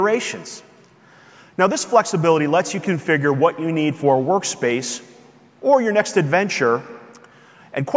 configurations. Now, this flexibility lets you configure what you need for a workspace or your next adventure, and quite